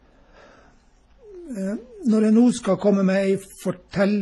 Når jeg nå skal komme med ei fortelling.